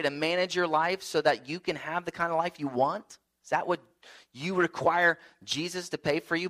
to manage your life so that you can have the kind of life you want? Is that what you require Jesus to pay for you